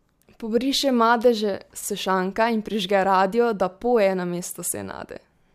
Pobriše madeže s šanka in prižge radio, da poje namesto Senade.